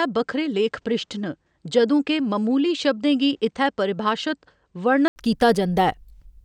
बक्खरे लेख पृश्ठ न, जदूं के ममूली शब्दें गी इत्थै परिभाशत, वर्णत कीता जंदा ऐ।